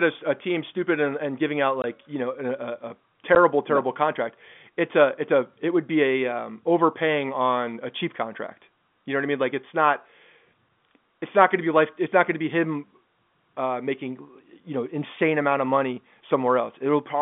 a, a, team stupid and, and, giving out like you know a, a terrible, terrible no. contract. It's a, it's a, it would be a um, overpaying on a cheap contract. You know what I mean? Like, it's not, it's not going to be life. It's not going to be him uh, making you know insane amount of money somewhere else. It'll